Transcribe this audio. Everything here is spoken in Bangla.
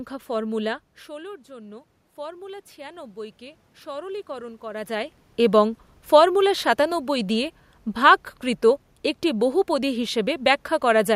ফর্মুলা ষোলোর জন্য ফর্মুলা ছিয়ানব্বইকে সরলীকরণ করা যায় এবং ফর্মুলা সাতানব্বই দিয়ে ভাগকৃত একটি বহুপদী হিসেবে ব্যাখ্যা করা